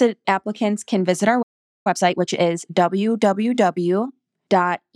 applicants can visit our website, which is